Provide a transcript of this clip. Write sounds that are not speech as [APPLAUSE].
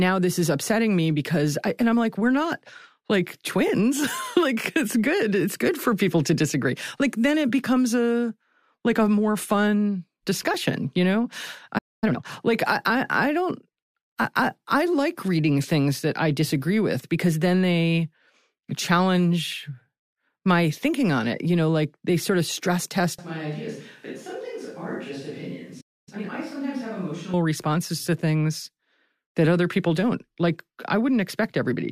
now this is upsetting me because," I, and I'm like, "We're not like twins. [LAUGHS] like it's good. It's good for people to disagree. Like then it becomes a like a more fun discussion, you know? I don't know. Like I I, I don't I, I like reading things that I disagree with because then they challenge my thinking on it. You know, like they sort of stress test my ideas. But some things are just opinions. I mean, I sometimes have emotional responses to things that other people don't. Like, I wouldn't expect everybody